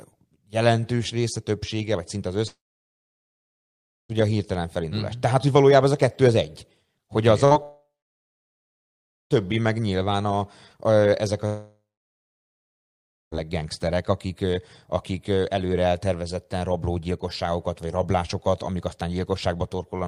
jelentős része, többsége, vagy szinte az összes, ugye a hirtelen felindulás. Mm. Tehát, hogy valójában ez a kettő, az egy. Hogy az alkohol, többi, meg nyilván a, a, ezek az gangsterek, akik, akik előre eltervezetten rablógyilkosságokat, vagy rablásokat, amik aztán gyilkosságba torkollanak,